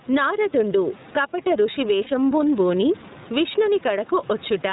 నారదుఁడు కపటఋషి వేషంబుంబూని విష్ణునికడకు వచ్చుట